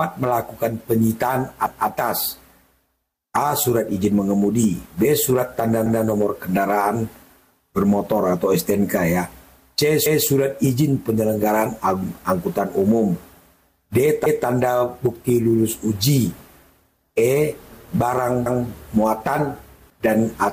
melakukan penyitaan atas A. Surat izin mengemudi B. Surat tanda nomor kendaraan bermotor atau STNK ya C. Surat izin penyelenggaraan angkutan umum D tanda bukti lulus uji, E barang muatan dan